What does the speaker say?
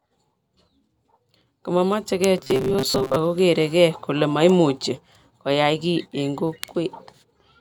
komamachegei chepyosok ago geregeei kole maimuchi koyey giiy eng kokwet